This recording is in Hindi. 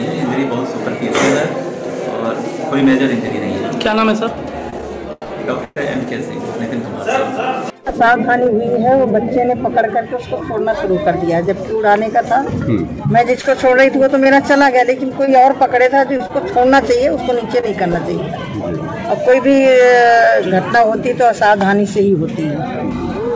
है इंजरी बहुत सुपरफिशियल है और कोई मेजर इंजरी नहीं है क्या नाम है सर डॉक्टर एम के सिंह नितिन कुमार सावधानी हुई है वो बच्चे ने पकड़ करके उसको छोड़ना शुरू कर दिया जबकि उड़ाने का था हम्म। मैं जिसको छोड़ रही थी वो तो मेरा चला गया लेकिन कोई और पकड़े था जो उसको छोड़ना चाहिए उसको नीचे नहीं करना चाहिए और कोई भी घटना होती तो असावधानी से ही होती है